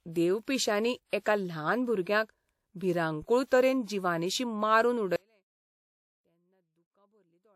देवपिश्यांनी एका ल्हान भुरग्याक भिरांकूळ तरेन जिवानशीं मारून उडयलें